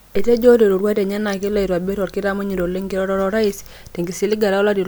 Etejo oree roruat enye naa kelo aitobir olkitamanyuni le nkiroroto orais tengisiligata olari